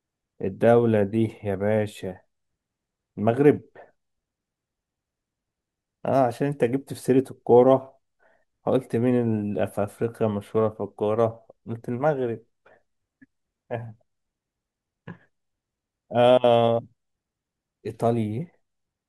الدولة دي يا باشا المغرب اه عشان انت جبت في سيرة الكورة قلت مين اللي في افريقيا مشهورة في الكورة قلت المغرب اه ايطالي